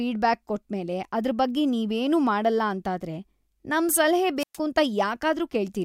Feedback ಕೊಟ್ಮೇಲೆ ಅದ್ರ್‌ ಬಗ್ಗೆ ನೀವೇನೂ ಮಾಡಲ್ಲ ಅಂತಾದ್ರೆ ನಮ್‌ ಸಲಹೆ ಬೇಕೂಂತ ಯಾಕಾದ್ರೂ ಕೇಳ್ತೀರಿ?